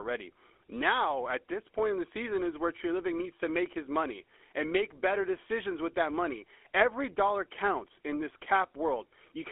already. Now, at this point in the season, is where Treliving needs to make his money and make better decisions with that money. Every dollar counts in this cap world. You